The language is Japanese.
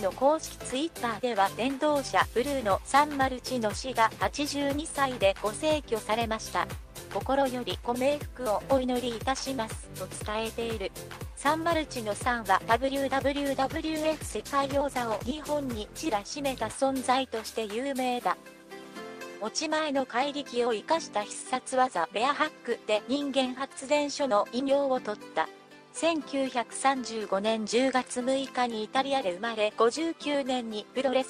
の公式 twitter では電動車ブルーのサンマルチの死が82歳でご逝去されました。心よりご冥福をお祈りいたしますと伝えている。サンマルチの3は WWWF 世界王座を日本にちらしめた存在として有名だ。持ち前の怪力を生かした必殺技ベアハックで人間発電所の異名を取った。1935年10月6日にイタリアで生まれ59年にプロレ